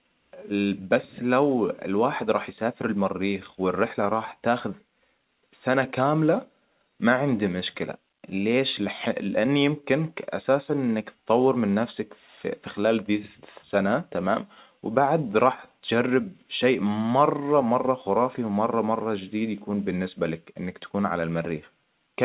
بس لو الواحد راح يسافر المريخ والرحلة راح تاخذ سنة كاملة ما عندي مشكلة. ليش؟ لاني يمكنك اساسًا انك تطور من نفسك في خلال سنة. تمام وبعد رح تجرب شي مرة خرافي ومره مره جديد يكون بالنسبة لك انك تكون على المريخ.